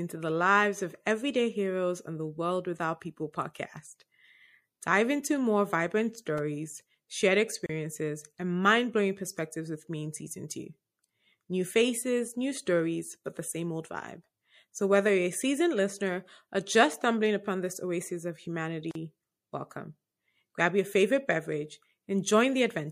into the lives of everyday heroes on the World Without People podcast. Dive into more vibrant stories, shared experiences, and mind blowing perspectives with me in season two. New faces, new stories, but the same old vibe. So, whether you're a seasoned listener or just stumbling upon this oasis of humanity, welcome. Grab your favorite beverage and join the adventure.